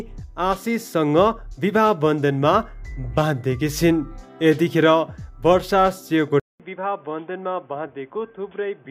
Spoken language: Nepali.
आशिषसँग विवाह बन्धनमा बाँधेकी छिन् यतिखेर वर्षा सेवकोटी विवाह बन्धनमा बाँधेको थुप्रै